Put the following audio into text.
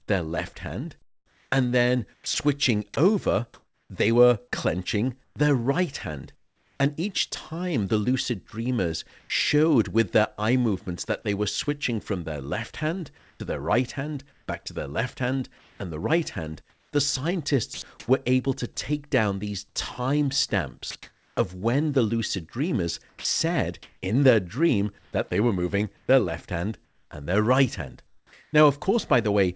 their left hand, and then switching over, they were clenching their right hand. And each time the lucid dreamers showed with their eye movements that they were switching from their left hand to their right hand, back to their left hand, and the right hand, the scientists were able to take down these time stamps of when the lucid dreamers said in their dream that they were moving their left hand and their right hand. Now, of course, by the way,